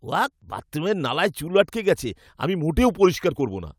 Walk! বাথরুমের নালায় চুল আটকে গেছে। আমি মোটেও পরিষ্কার করব না।